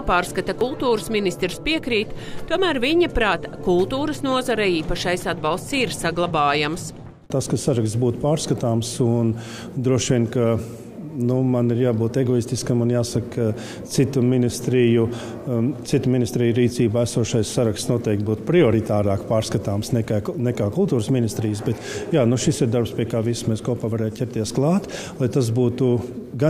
jāpārskata, kultūras ministrs piekrīt, tomēr viņa prāta kultūras nozare īpašais atbalsts ir saglabājams. Tas, ka saraksts būtu pārskatāms un droši vien, ka nu, man ir jābūt egoistiskam un jāsaka, citu ministriju, um, citu ministriju rīcībā esošais saraksts noteikti būtu prioritārāk pārskatāms nekā, nekā kultūras ministrijas. Bet, jā, nu, šis ir darbs, pie kā visi mēs kopā varētu ķerties klāt, lai tas būtu gan